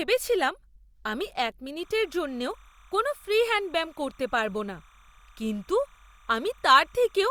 ভেবেছিলাম আমি এক মিনিটের জন্যও কোনও ফ্রি হ্যাণ্ড ব্যায়াম করতে পারব না, কিন্তু আমি তার থেকেও